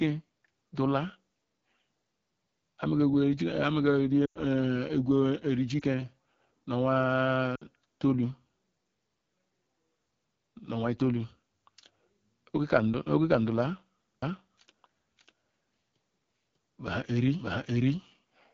ukeh dula ayi mega egwu emji ute nu owah itulu nu owah itolu owah kam dula bia eri